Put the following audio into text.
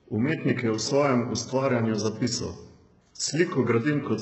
Umetnik je o svojem ustvarjanju zapisal: "Sliko gradim kot